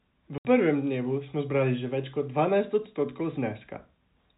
V prvem dnevu smo zbrali že več kot dvanajst odstotkov zneska.